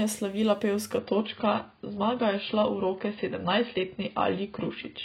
je slavila pevska točka, zmaga je šla v roke sedemnajstletni Alji Krušič.